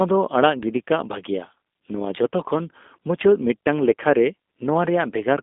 ᱫᱚ ᱟᱲᱟᱜ ᱜᱤᱰᱤᱠᱟᱜ ᱵᱷᱟᱜᱮᱭᱟ; ᱱᱚᱣᱟ ᱡᱷᱚᱛᱚ ᱠᱷᱚᱱ ᱢᱩᱪᱟᱹᱫ ᱢᱤᱫᱴᱟᱝ ᱞᱮᱠᱷᱟᱨᱮ ᱱᱚᱣᱟ ᱨᱮᱭᱟᱜ ᱵᱷᱮᱜᱟᱨ